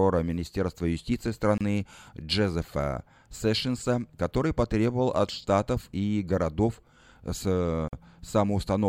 Министерства юстиции страны Джезефа Сэшинса, который потребовал от штатов и городов с э, самоустановленным